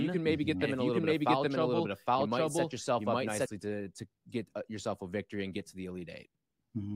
Mm-hmm. And if you can maybe get them in a little bit of foul trouble, you might set yourself up nicely to to get uh, yourself a victory and get to the Elite 8 mm-hmm.